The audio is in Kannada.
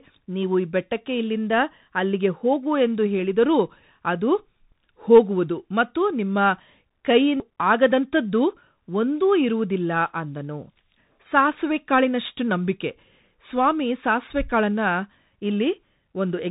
ನೀವು ಈ ಬೆಟ್ಟಕ್ಕೆ ಇಲ್ಲಿಂದ ಅಲ್ಲಿಗೆ ಹೋಗು ಎಂದು ಹೇಳಿದರೂ ಅದು ಹೋಗುವುದು ಮತ್ತು ನಿಮ್ಮ ಕೈ ಆಗದಂಥದ್ದು ಒಂದೂ ಇರುವುದಿಲ್ಲ ಅಂದನು ಸಾಸುವೆ ಕಾಳಿನಷ್ಟು ನಂಬಿಕೆ ಸ್ವಾಮಿ ಕಾಳನ್ನು ಇಲ್ಲಿ ಒಂದು